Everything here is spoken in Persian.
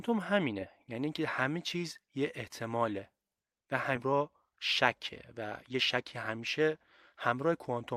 همینه یعنی اینکه همه چیز یه احتماله و همیشه همراه شکه و یه شکی همیشه همراه کوانتوم